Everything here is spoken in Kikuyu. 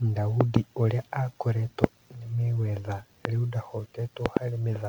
Ndaudi ũrĩa akũrĩtio nĩ Meiwetha rĩu ndahoteetwo harĩ mĩthako